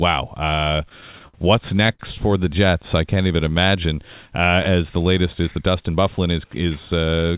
wow, uh, what's next for the Jets? I can't even imagine. Uh, as the latest is that Dustin Byfuglien is is uh,